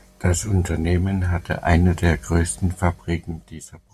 Das Unternehmen hatte eine der größten Fabriken dieser